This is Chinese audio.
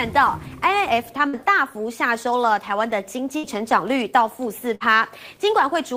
到 i N f 他们大幅下修了台湾的经济成长率到负四趴。金管会主